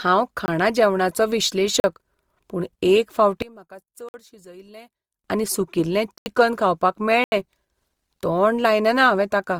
हांव खाणा जेवणाचो विश्लेशक, पूण एक फावटीं म्हाका चड शिजयिल्लें आनी सुकिल्लें चिकन खावपाक मेळ्ळें, तोंड लायलेना हांवें ताका.